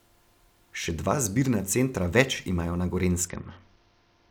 Še dva zbirna centra več imajo na Gorenjskem.